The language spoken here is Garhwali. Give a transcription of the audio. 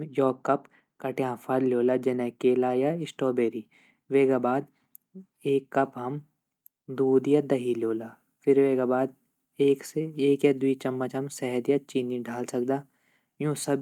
योक कप कट्यान फल ल्योला जने केला या स्ट्रॉबेरी वेगा बाद एक कप हम दूध या दही ल्योला फिर वेगा बाद एक से एक या द्वि चम्मच हम सहद या चीनी डाल सकदा यूँ सभी